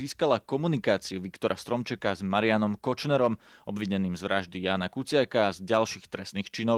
získala komunikáciu Viktora Stromčeka s Marianom Kočnerom, obvineným z vraždy Jana Kuciaka a z ďalších trestných činov.